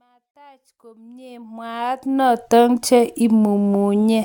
mataach komyee mwaat natong che imumunye